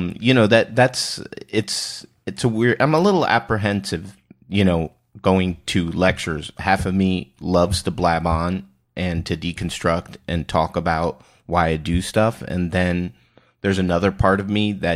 you know that that's it's it's a weird. I'm a little apprehensive, you know, going to lectures. Half of me loves to blab on and to deconstruct and talk about why I do stuff, and then there's another part of me that